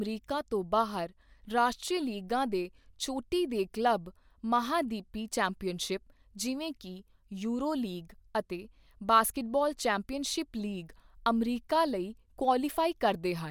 America ਤੋਂ ਬਾਹਰ, ਰਾਸ਼ਟਰੀ ਲੀਗਾਂ ਦੇ ਚੋਟੀ ਦੇ ਕਲੱਬ ਮਹਾਂਦੀਪੀ ਚੈਂਪੀਅਨਸ਼ਿਪ ਜਿਵੇਂ ਕਿ ਯੂਰੋ ਲੀਗ ਅਤੇ ਬਾਸਕਟਬਾਲ ਚੈਂਪੀਅਨਜ਼ ਲੀਗ ਅਮਰੀਕਾ ਲਈ ਕੁਆਲੀਫਾਈ ਕਰਦੇ ਹਨ।